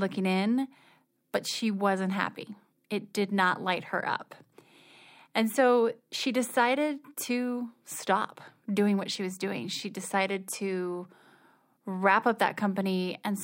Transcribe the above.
looking in, but she wasn't happy. It did not light her up. And so she decided to stop doing what she was doing. She decided to wrap up that company and